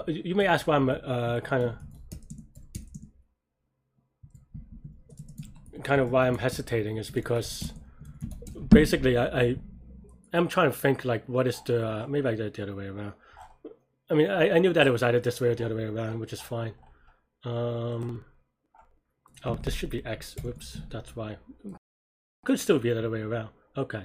you may ask why I'm uh kind of kind of why I'm hesitating is because basically I, I am trying to think like what is the uh, maybe I did it the other way around. I mean I, I knew that it was either this way or the other way around, which is fine. Um, oh, this should be X. Whoops, that's why. could still be the other way around. Okay.